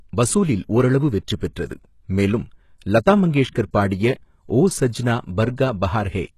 வசூலில் ஓரளவு வெற்றி பெற்றது, மேலும் லதா மங்கேஷ்கர் பாடிய "ஓ சஜ்னா பர்கா பஹார் ஐ"